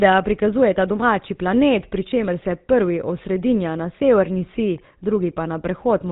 Videa prikazujeta domači planet, pri čemer se prvi osredinja na severni sij, drugi pa na prehod